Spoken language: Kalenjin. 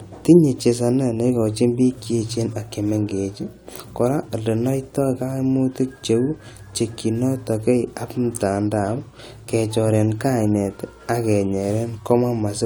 Tinye chesaanet neigoochin piik cheechen ak chemengecheen koroo olenaitaai kaaimuutik cheuu tyekchinotkei ap mtandao , kechoorenen kaineet ak kenyeere." komwa Mercy